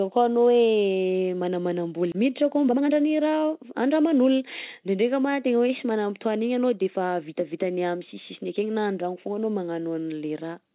koa anao hoe manamanam-bola miditra akao mba magnandrana i raha f- andraman'olona. _x000D_ Ndraindraika ma tegna hoe sy manam-potoàna iny anao de efa vitavita any am'sisisisiny akegny na an-dragno foagna anao magnano an'lay raha.